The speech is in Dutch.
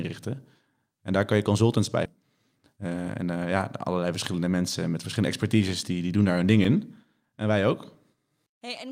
inrichten. En daar kan je consultants bij en ja, allerlei verschillende mensen met verschillende expertises die, die doen daar hun ding in. En wij ook. Hey, en